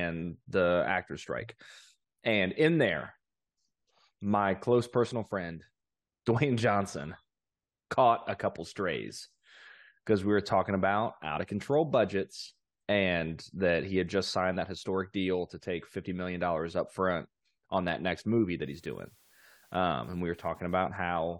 and the actor's strike. And in there, my close personal friend, Dwayne Johnson, caught a couple strays because we were talking about out of control budgets and that he had just signed that historic deal to take $50 million up front on that next movie that he's doing. Um, and we were talking about how